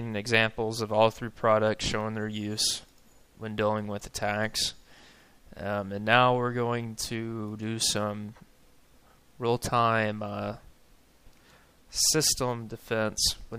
examples of all three products showing their use when dealing with attacks um, and now we're going to do some real-time uh, system defense when